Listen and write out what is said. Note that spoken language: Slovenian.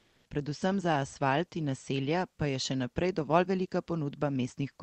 Predvsem za asfalt in naselja pa je še naprej dovolj velika ponudba mestnih